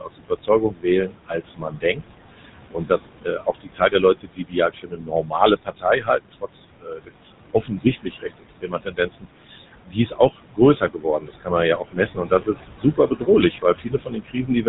aus Überzeugung wählen, als man denkt. Und dass äh, auch die Zahl der Leute, die die halt für eine normale Partei halten, trotz äh, wirklich offensichtlich rechtsextremer Tendenzen, die ist auch größer geworden. Das kann man ja auch messen. Und das ist super bedrohlich, weil viele von den Krisen, die wir